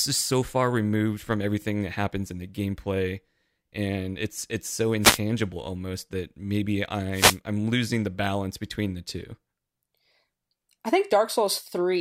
just so far removed from everything that happens in the gameplay, and it's it's so intangible almost that maybe I'm I'm losing the balance between the two. I think Dark Souls three,